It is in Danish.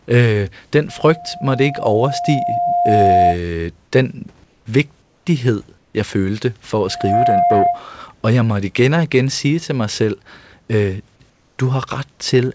Øh, den frygt måtte ikke overstige øh, den vigtighed, jeg følte for at skrive den bog. Og jeg måtte igen og igen sige til mig selv, øh, du har ret til